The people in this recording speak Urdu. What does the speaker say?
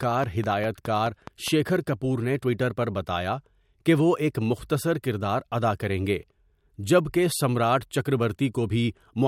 ہدایتکار شیکھر کپور نے ٹویٹر پر بتایا کہ وہ ایک مختصر کردار ادا کریں گے، جبکہ سمراٹ چکربرتی کو بھی